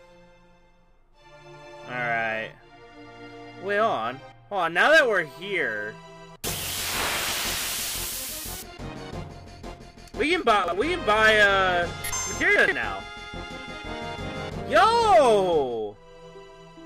Alright. Wait, on. Hold on, now that we're here... We can buy, we can buy, uh, materia now. Yo!